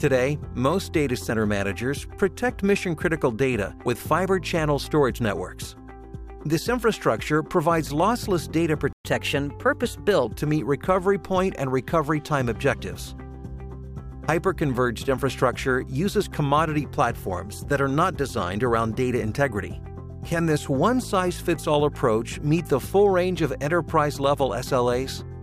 Today, most data center managers protect mission critical data with fiber channel storage networks. This infrastructure provides lossless data protection purpose built to meet recovery point and recovery time objectives. Hyperconverged infrastructure uses commodity platforms that are not designed around data integrity. Can this one-size-fits-all approach meet the full range of enterprise-level SLAs